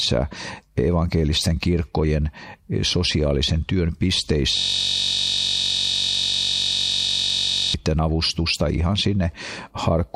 evankelisten kirkkojen sosiaalisen työn pisteissä, sitten avustusta ihan sinne Harkovaan